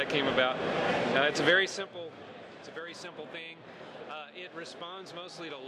that came about. Uh, it's a very simple, it's a very simple thing. Uh, it responds mostly to